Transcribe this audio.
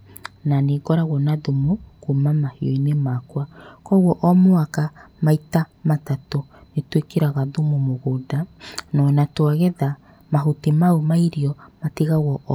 na nĩngoragwo na thumu kuma mahiũinĩ makwa. Koguo o mwaka maita matatũ nĩtwĩkĩraga thumu mũgũnda na ona twagetha mahuti mau ma irio matigagwo o